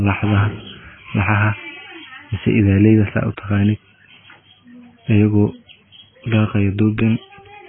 laxaaha mise idaaleyda sida utaqanid ayago daqayo dogan